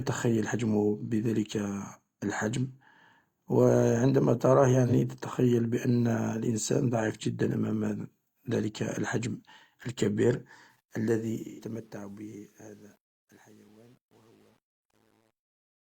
أتخيل حجمه بذلك الحجم و عندما تراه يعني تتخيل بأن الإنسان ضعيف جدا أمام ذلك الحجم الكبير الذي يتمتع به هذا الحيوان و هو حيوان